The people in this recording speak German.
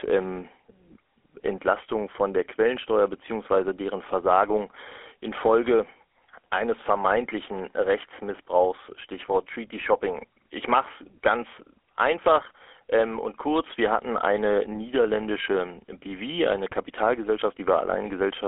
Ähm, Entlastung von der Quellensteuer beziehungsweise deren Versagung infolge eines vermeintlichen Rechtsmissbrauchs, Stichwort Treaty Shopping. Ich mache es ganz einfach ähm, und kurz. Wir hatten eine niederländische BV, eine Kapitalgesellschaft, die war Alleingesellschafterin